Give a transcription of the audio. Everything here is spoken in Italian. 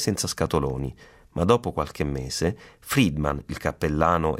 senza scatoloni, ma dopo qualche mese Friedman, il cappellano